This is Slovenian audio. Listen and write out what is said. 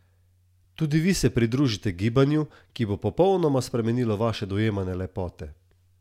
Tudi vi se pridružite gibanju, ki bo popolnoma spremenilo vaše dojemanje lepote!